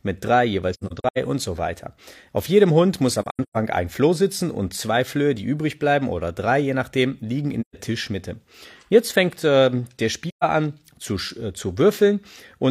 mit drei jeweils nur drei und so weiter. Auf jedem Hund muss am Anfang ein Floh sitzen und zwei Flöhe, die übrig bleiben, oder drei je nachdem, liegen in der Tischmitte. Jetzt fängt äh, der Spieler an, zu, äh, zu würfeln.